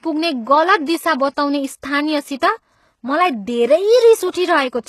पुग्ने गलत दिशा बताउने स्थानीयसित मलाई धेरै रिस उठिरहेको